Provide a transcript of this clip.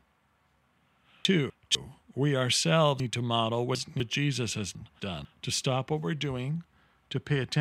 Two, we ourselves need to model what Jesus has done to stop what we're doing, to pay